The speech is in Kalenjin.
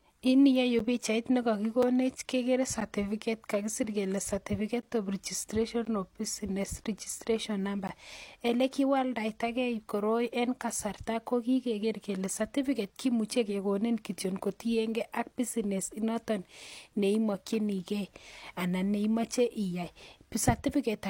In iyeyu pichait ne kakikonech kekere certificate kakisir kele certificate of registration of business registration number, elekiwaldaitakei koroi en kasarta ko kikeker kele certificate kimuche kekonin kityon kotienkei ak business inoton neimokchinikei anan neimoche iyai, certificate